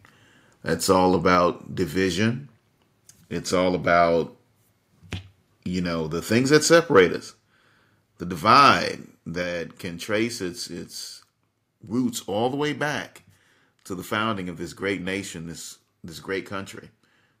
It's all about division. It's all about, you know, the things that separate us, the divide that can trace its its roots all the way back to the founding of this great nation, this this great country.